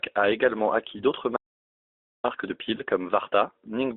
a également acquis d'autres marques de piles comme Varta, Ningbo